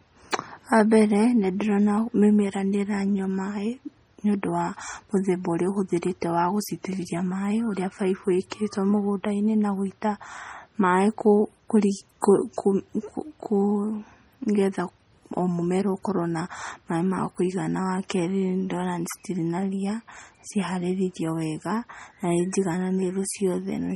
Wa mbere, nĩ ndĩrona mĩmera nĩ ĩranyua maaĩ, nĩ ũndũ wa mũthemba ũrĩa ũhũthĩrĩte wa gũitĩrĩria maĩ, ũrĩ baibũ ĩkĩrĩtwo mũgũnda-inĩ, na gũita maĩ kũrĩ, nĩgetha o mũmera ũkorwo na maĩ ma kũigana. Wa kerĩ nĩ ndona citirĩ na ria, ciharĩrĩirio wega, na nĩ njigananĩru wega ciothe, nĩ